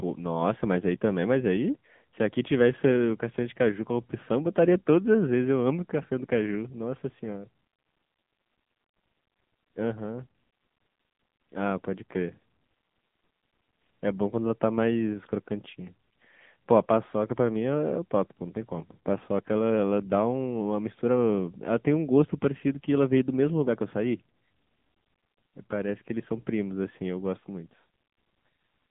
Pô, nossa, mas aí também, mas aí, se aqui tivesse eh, o castanho de caju como opção, botaria todas as vezes. Eu amo castanho do caju, nossa senhora. Aham. Ah, pode crer. É bom quando ela tá mais crocantinha. Pô, a paçoca pra mim é é o top, pô, não tem como. A paçoca, ela, ela dá um- uma mistura. Ela tem um gosto parecido que ela veio do mesmo lugar que eu saí. É, Parece que eles são primos, assim, eu gosto muito.